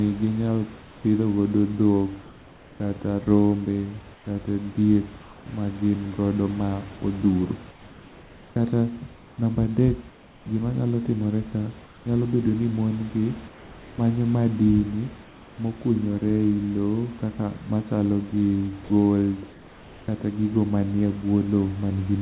mi ginyal pidho godo dhok kata rombe, kata diek magin godo ma odhuro. Namba adek gima nyalo timore ka nyalo bedo ni mon gi manyo madini mokunyore ei loo kaka machalo gi gold kata gigo manie buo loo manigi